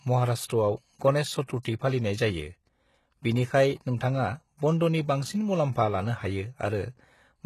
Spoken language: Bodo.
महाराष्ट्रआव गणेश चतुर्थी फालिनाय जायो, बिनिखाय नोंथाङा बन्दनि बांसिन मुलाम्फा लानो हायो आरो